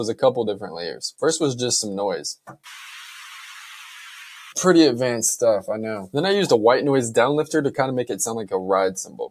was a couple different layers. First was just some noise. Pretty advanced stuff, I know. Then I used a white noise downlifter to kind of make it sound like a ride cymbal.